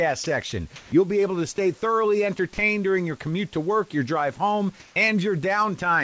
section. You'll be able to stay thoroughly entertained during your commute to work, your drive home, and your downtime